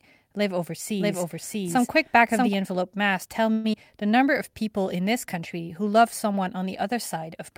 live overseas. Some quick back of the envelope maths tell me the number of people in this country who love someone on the other side of